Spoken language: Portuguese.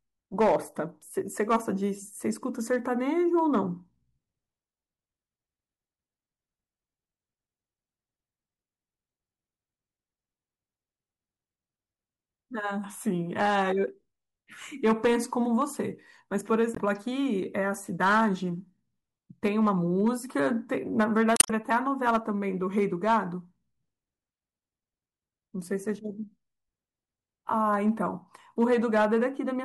gosta. Você gosta de. Você escuta sertanejo ou não? Ah, sim. Ah, eu, eu penso como você. Mas, por exemplo, aqui é a cidade, tem uma música. tem- na verdade, teve até a novela também do Rei do Gado. Não sei se você já... ouviu. Ah, então. O Rei do Gado é daqui da minha